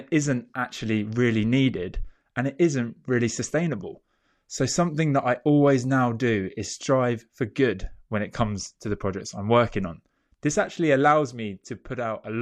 it isn't actually really needed and it isn't really sustainable. So, something that I always now do is strive for good when it comes to the projects I'm working on. This actually allows me to put out a